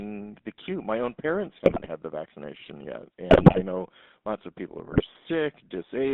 the queue. My own parents haven't had the vaccination yet. And I know lots of people who are sick,